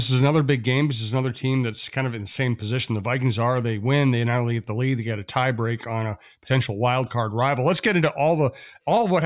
this is another big game. This is another team that's kind of in the same position the Vikings are. They win. They not only get the lead, they get a tiebreak on a potential wild card rival. Let's get into all the all of what